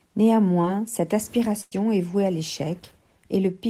Néanmoins, cette aspiration est vouée à l’échec et le